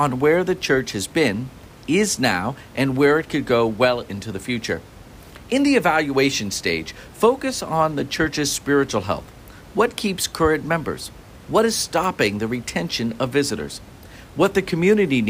on where the church has been, is now, and where it could go well into the future. In the evaluation stage, focus on the church's spiritual health. What keeps current members? What is stopping the retention of visitors? What the community